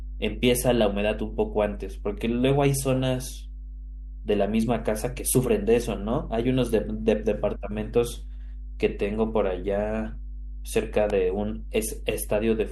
empieza la humedad un poco antes, porque luego hay zonas de la misma casa que sufren de eso, ¿no? Hay unos de- de- departamentos que tengo por allá cerca de un es- estadio de